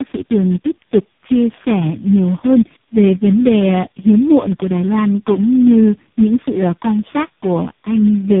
sĩ Tường tiếp tục chia sẻ nhiều hơn về vấn đề hiếm muộn của Đài Loan cũng như những sự quan sát của anh